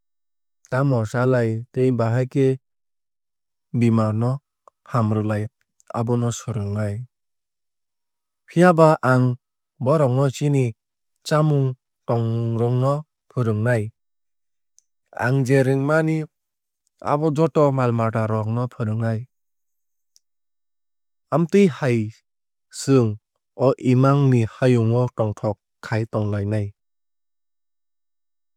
tamo chalai tei bahai khe bemar no hamrwlai abono swrwngnai. Phiaba ang bohrok no chini chamung tongmug rok no fwrwngnai. Ang je rwngmani abono joto mal mata rok no fwrwngnai. Amtwui hai chwng o imang ni hayung o tongthok khai tonglainai.